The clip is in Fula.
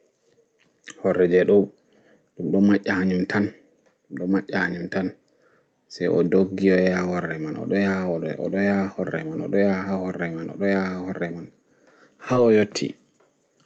horre jei ɗo ɗum ɗo mayya hanyum tan ɗum ɗo mayya hanyum tan se o ɗiggi oɗo yaha ha horre man, oɗo yaha ha horre man, oɗo yaha ha horre man, oɗo yaha ha horre man, haa o yotti